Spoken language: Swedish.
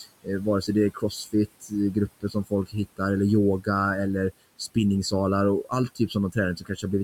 eh, vare sig det är crossfit-grupper eh, som folk hittar eller yoga eller spinningsalar och all typ sådana träning som kanske har blivit